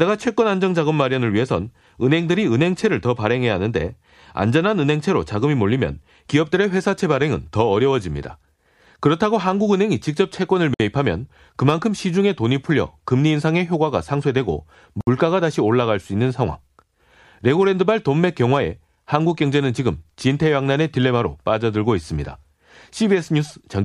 게다가 채권 안정 자금 마련을 위해선 은행들이 은행채를 더 발행해야 하는데 안전한 은행채로 자금이 몰리면 기업들의 회사채 발행은 더 어려워집니다. 그렇다고 한국은행이 직접 채권을 매입하면 그만큼 시중에 돈이 풀려 금리 인상의 효과가 상쇄되고 물가가 다시 올라갈 수 있는 상황. 레고랜드발 돈맥 경화에 한국 경제는 지금 진태양난의 딜레마로 빠져들고 있습니다. CBS 뉴스